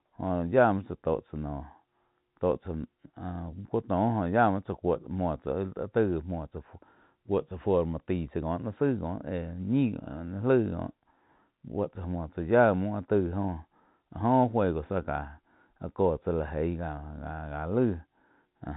Yáh múo tsá tó tsá noh tó tsá ku tó óh yá muo tsá cuó múo tsá áh taig muo tsáh cúo tsá forma taí tsáh cóh no zaí cóh éh ñih cóh ñi laig cóh búoh tsá muo tsá yá muo taig óh áh jo juego záh káh áh có tsá lá eig gá-gá laíg áh